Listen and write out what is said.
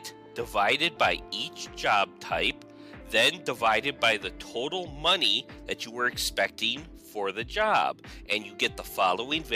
divided by each job type, then divided by the total money that you were expecting for the job. And you get the following